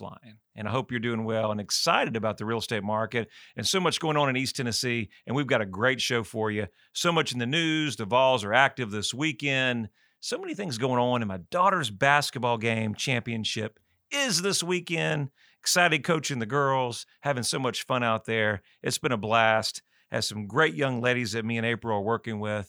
flying. And I hope you're doing well and excited about the real estate market and so much going on in East Tennessee. And we've got a great show for you. So much in the news. The Vols are active this weekend. So many things going on in my daughter's basketball game championship is this weekend. Excited coaching the girls, having so much fun out there. It's been a blast. Has some great young ladies that me and April are working with,